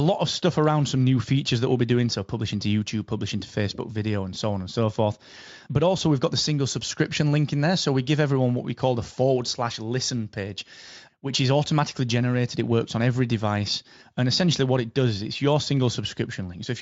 lot of stuff around some new features that we'll be doing. So publishing to YouTube, publishing to Facebook video, and so on and so forth. But also we've got the single subscription link in there. So we give everyone what we call the forward slash listen page. Which is automatically generated. It works on every device. And essentially, what it does is it's your single subscription link. So, if